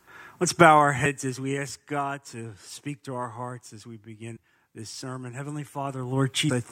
Let's bow our heads as we ask God to speak to our hearts as we begin this sermon. Heavenly Father, Lord Jesus, I